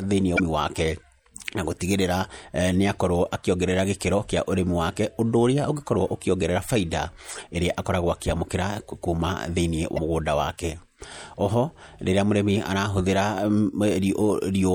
thĩinĩ wa ũrĩmi wake, na gũtigĩrĩra eeh nĩ akorwo akĩongerera gĩkĩro kĩa ũrĩmi wake ũndũ ũrĩa ũngĩkorwo ũkĩongerera bainda ĩrĩa akorwo akĩamũkĩra kuuma thĩinĩ wa mũgũnda wake, oho, rĩrĩa mũrĩmi arahũthĩra ri riũwa,